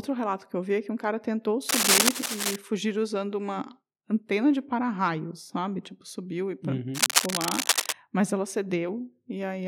Outro relato que eu vi é que um cara tentou subir e fugir usando uma antena de para-raios, sabe? Tipo, subiu e para uhum. pular, mas ela cedeu e aí